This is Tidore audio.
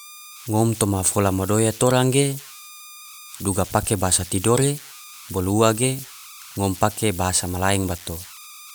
Ngom toma fola madoya tora ge duga pake bahasa tidore, bolo ua ge ngom pake bahasa melayu bato.